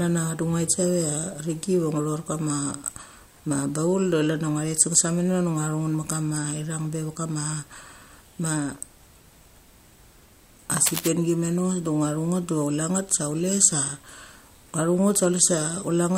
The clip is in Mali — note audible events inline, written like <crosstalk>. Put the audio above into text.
chlan cha vadi ngo thet savecha renggi ve ngo chor kama <noise> ma baul de chlan cha ngo thet sanget sa mano de ngia uthu nget mek ka ma ithang bevek kama ma, <noise> asepangi menode ngo thu nget diva chule nget sa chule sa, nga tho nget sa chule sa kulea